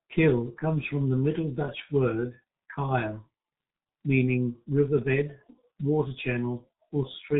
"Kill" comes from the Middle Dutch word "kille" meaning riverbed, water channel, or stream.